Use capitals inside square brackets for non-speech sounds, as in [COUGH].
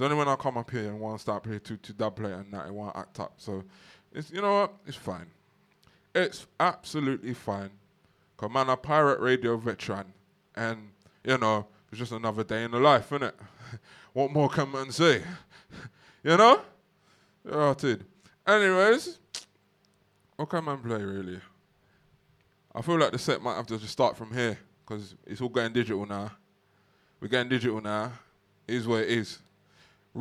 only when I come up here and one start play two, two double play and that, it won't act up. So, it's you know what? It's fine. It's absolutely fine. Cause man, a pirate radio veteran, and you know, it's just another day in the life, isn't it? [LAUGHS] what more can man say? [LAUGHS] you know? Oh, dude. Anyways, what can man play really? I feel like the set might have to just start from here because it's all going digital now. We're going digital now. It is what it is.